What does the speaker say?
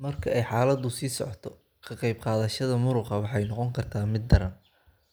Marka ay xaaladdu sii socoto ka qayb qaadashada muruqa waxay noqon kartaa mid daran.